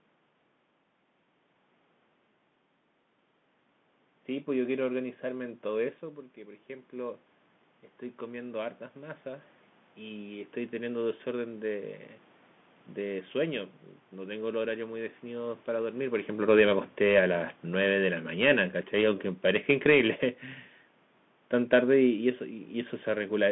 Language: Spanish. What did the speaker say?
Sí, pues yo quiero organizarme en todo eso porque, por ejemplo, estoy comiendo hartas masas y estoy teniendo desorden de, de sueño. No tengo el horario muy definido para dormir. Por ejemplo, el otro día me acosté a las 9 de la mañana, ¿cachai? Aunque parezca increíble. tan tarde y, y eso, y, y eso se regula.